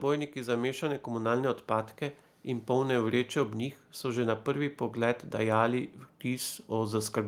zabojniki za mešane komunalne odpadke in polne vreče ob njih so že na prvi pogled dajali vtis o